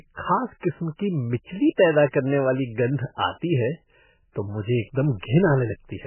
खास किस्म की मिचली पैदा करने वाली गंध आती है तो मुझे एकदम घिन आने लगती